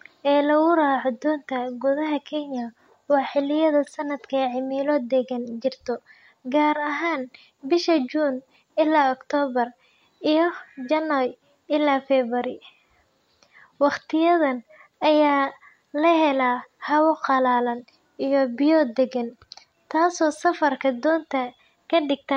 ee lagu raaco doonta gudaha Kenya waa xilliyada sanadka ee cimilo deggan jirto, gaar ahaan bisha Juun ilaa Oktoobar iyo Janaayo ilaa Febraayo. Waqtiyadan ayaa la helaa hawo qalalan iyo biyo deggan, taasoo safarka doonta ka dhigta